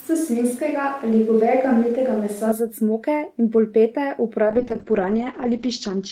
svinjskega ali govejega mletega mesa za cmoke in polpete uporabite puranje ali piščančje.